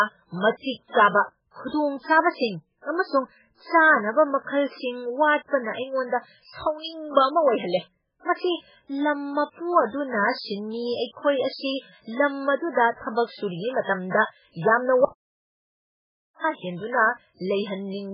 ꯃꯇꯤꯛ ꯆꯥꯕ ꯈꯨꯗꯣꯡꯆꯥꯕꯁꯤꯡ ꯑꯃꯁꯨꯡ ꯆꯥꯅꯕ ꯃꯈꯜꯁꯤꯡ ꯋꯥꯠꯄꯅ ꯑꯩꯉꯣꯟꯗ ꯁꯥꯎꯅꯤꯡꯕ ꯑꯃ ꯑꯣꯏꯍꯜꯂꯦ ꯫ ꯃꯁꯤ ꯂꯝ ꯃꯄꯨ ꯑꯗꯨꯅ ꯁꯤꯟꯃꯤ ꯑꯩꯈꯣꯏ ꯑꯁꯤ ꯂꯝ ꯑꯗꯨꯗ ꯊꯕꯛ ꯁꯨꯔꯤꯉꯩ ꯃꯇꯝꯗ ꯌꯥꯝꯅ ꯍꯦꯟꯗꯨꯅ ꯂꯩꯍꯟꯅꯤꯡꯕ